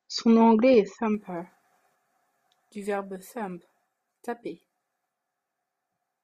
Son nom anglais est Thumper, du verbe thump, taper.